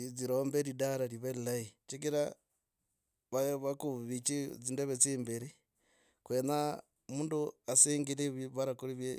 eeh dzirombe lidala live lihahi. Chigiraa vahe, vakuvichi dzi ndove dzye imbire, kwenyaa mundu asingire vivala, vindu